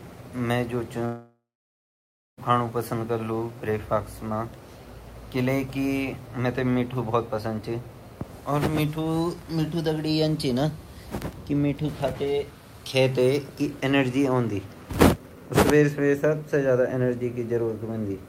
वन मेते ची पसंद पर हेमा गढ़वाल मा नी सकन भई ता हमते रवती अर सब्जी बन ता हमा घरो वे तरीका ची ता हमते वे खाण्ड पडदू अर वे हिसाब से चन